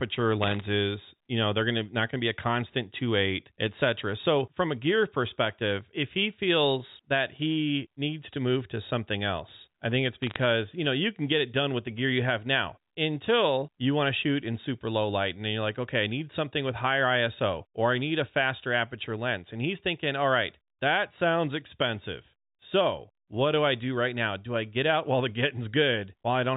aperture lenses. You know, they're going to not going to be a constant 2.8, etc. So from a gear perspective, if he feels that he needs to move to something else, I think it's because, you know, you can get it done with the gear you have now until you want to shoot in super low light and then you're like, okay, I need something with higher ISO or I need a faster aperture lens. And he's thinking, all right, that sounds expensive. So what do I do right now? Do I get out while the getting's good, while I don't